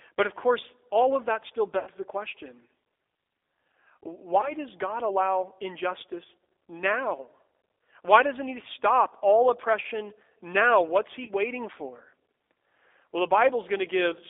But of course, all of that still begs the question why does God allow injustice now? Why doesn't He stop all oppression now? What's He waiting for? Well, the Bible's going to give